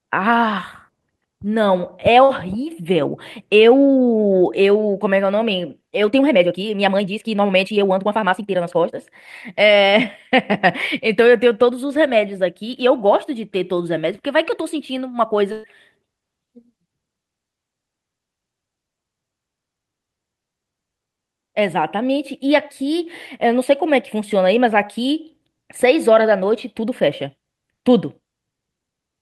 Ah, não, é horrível. Eu, eu, como é que é o nome? Eu tenho um remédio aqui. Minha mãe diz que normalmente eu ando com a farmácia inteira nas costas. É... Então eu tenho todos os remédios aqui e eu gosto de ter todos os remédios, porque vai que eu tô sentindo uma coisa. Exatamente. E aqui, eu não sei como é que funciona aí, mas aqui, seis horas da noite, tudo fecha. Tudo.